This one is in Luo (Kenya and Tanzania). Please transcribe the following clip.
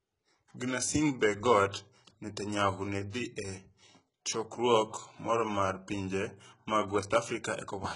Gnassingbe kod Netanyahu ne dhi e chokruok moro mar pinje mag West Africa (Ecowas).